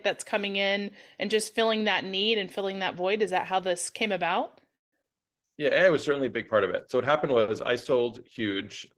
that's coming in and just filling that need and filling that void? Is that how this came about? Yeah, AI was certainly a big part of it. So what happened was I sold Huge